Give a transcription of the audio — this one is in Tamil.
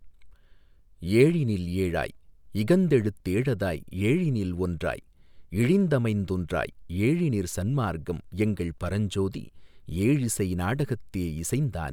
ஏழினில் ஏழாய் இகந்தெழுத் தேழதாய் ஏழினில் ஒன்றாய் இழிந்தமைந் தொன்றாய் ஏழினிற் சன்மார்க்கம் எங்கள் பரஞ்சோதி ஏழிசை நாடகத் தேஇசைந் தானே.